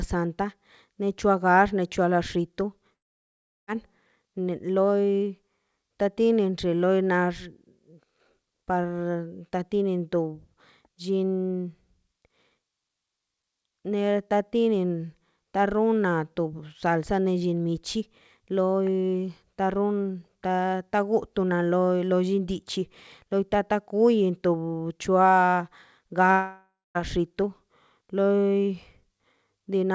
santa nechua gax nechua xito loi tatini xi looi nax par tatinin to llin tatinin tarunan na tu salsa nech llin michi loi tarun ta gutunnu la lo llin bichi loi tata kuyi to chua gax llitu loi